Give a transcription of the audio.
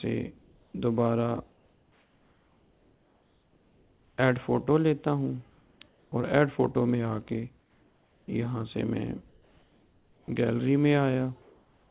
سے دوبارہ add photo لیتا ہوں اور ایڈ فوٹو میں آ کے یہاں سے میں گیلری میں آیا